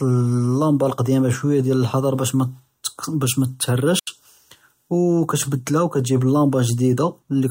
לאמבא אלקדימה שויה דיאל אלחצ'ר באש מא תמהתרסש אווו כתבדלהא וכתג'יב לאמבא אלג'דידה לי